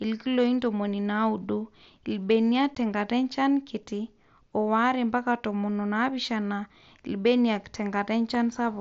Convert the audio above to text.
ntomoni naudo)ilbenia tenkata enchan kiti, o waare mpaka tomon o naapishana ilbeniak te nkata enchan sapuk